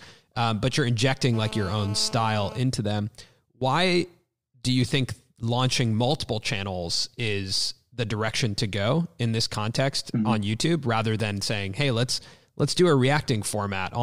um, but you're injecting like your own style into them. Why do you think launching multiple channels is the direction to go in this context mm-hmm. on YouTube rather than saying, "Hey, let's let's do a reacting format